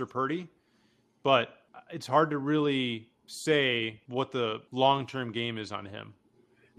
Purdy, but it's hard to really say what the long term game is on him.